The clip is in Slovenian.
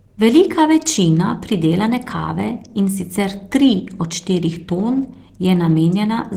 Velika večina pridelane kave, in sicer tri od štirih ton, je namenjena